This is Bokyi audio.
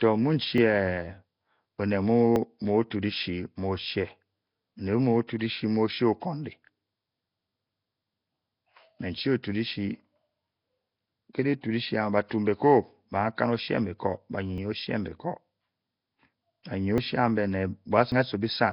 mu chia oned mu chi le oghe oned mu mu letu oche mmu okenda me chi otiu la shi tale le tulashi ba